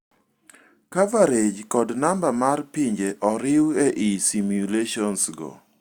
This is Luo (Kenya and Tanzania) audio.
Coverage kod namba mar pinje oriu ei simulations go.